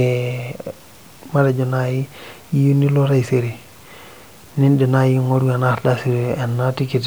matejo iyieu nilo taisere nindiim aing'oru en tikit